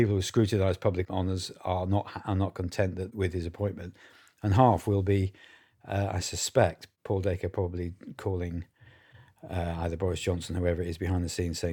people who scrutinise public honours are not are not content that, with his appointment, and half will be, uh, I suspect, Paul Dacre probably calling uh, either Boris Johnson, whoever it is behind the scenes, saying,